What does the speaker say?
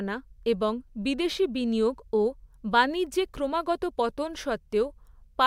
এবং বিদেশী বিনিয়োগ ও বাণিজ্যে ক্রমাগত পতন সত্ত্বেও,